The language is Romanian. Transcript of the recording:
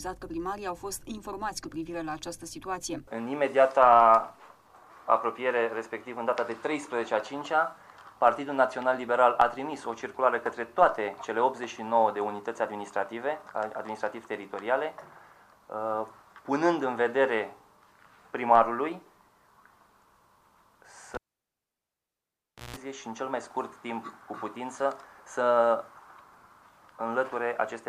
că primarii au fost informați cu privire la această situație. În imediata apropiere, respectiv în data de 13 a 5-a, Partidul Național Liberal a trimis o circulară către toate cele 89 de unități administrative, administrativ-teritoriale, uh, punând în vedere primarului să decizie și în cel mai scurt timp cu putință să înlăture aceste